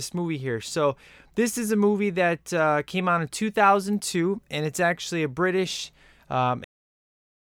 this movie here. So this is a movie that uh, came out in 2002, and it's actually a British, um,